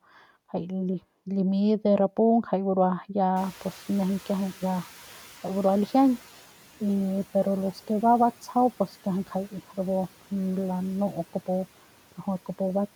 ngajay burua limy de rapu ngajay burua ya pus nejeiñ kiajay ya ngajay burua lijiañ y pero lo que va batsajau pus kiajay ngajay rapu lanu'u kupu rajuik kubat'ey